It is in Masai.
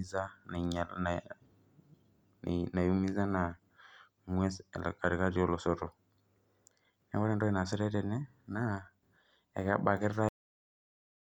enangues katikati oloisotok neaku ore entoki naasotae tene na kebakitae